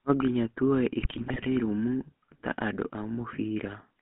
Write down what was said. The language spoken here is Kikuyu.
Nonginya tuoe ikinya rĩrũmu ta andũ a mũbira